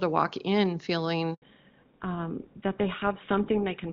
to walk in feeling um, that they have something they can